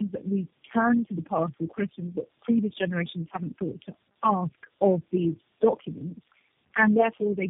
that we turn to the past with questions that previous generations haven't thought to ask of these documents. And therefore, they